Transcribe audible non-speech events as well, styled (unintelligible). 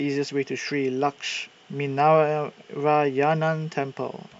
easiest Way to Shree (unintelligible) Temple